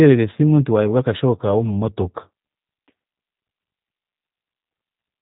esimu, nti waayebwa akashaho kaawe omu mutoka.